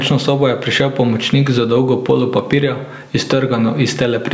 sobo je prišel pomočnik z dolgo polo papirja, iztrgano iz